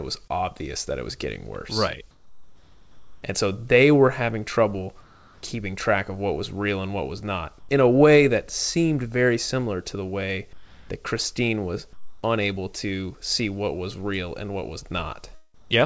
was obvious that it was getting worse. Right. And so they were having trouble keeping track of what was real and what was not in a way that seemed very similar to the way that Christine was unable to see what was real and what was not. Yeah.